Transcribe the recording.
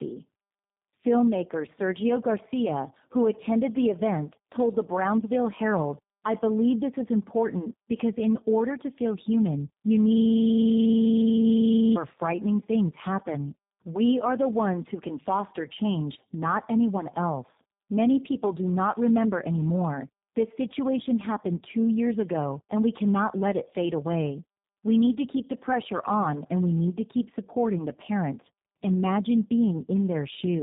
Filmmaker Sergio Garcia, who attended the event, told the Brownsville Herald, I believe this is important because in order to feel human, you need where frightening things happen. We are the ones who can foster change, not anyone else. Many people do not remember anymore. This situation happened two years ago, and we cannot let it fade away. We need to keep the pressure on, and we need to keep supporting the parents. Imagine being in their shoes.